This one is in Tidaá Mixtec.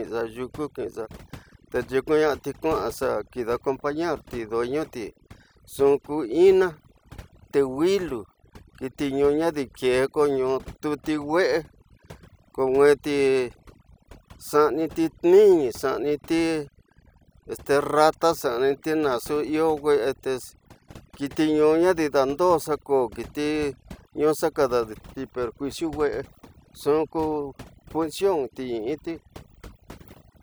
kininxa yuku, kininxa ñu like rarati king h’ xa kida acompañant ñu sepen ñu, te nxu kiti mete ñu kom. Nwese ko nweti nxanti ni, xaaniñi, ñala, xaaniñi, naxu iyo wesetandi, dando xo’ ke kiti, iyo xa kada perjuicio wese nxu ku función initi.